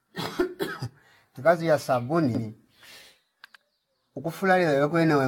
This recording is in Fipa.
ikazi ya sabuni ukufulahio iyo kwene